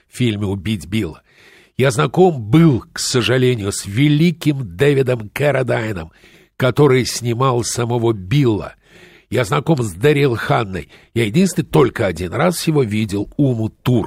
в фильме «Убить Билла». Я знаком был, к сожалению, с великим Дэвидом Кэродайном, который снимал самого Билла. Я знаком с Дэрил Ханной. Я единственный только один раз его видел Уму Турман.